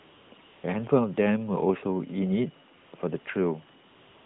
A handful of them were also in IT for the thrill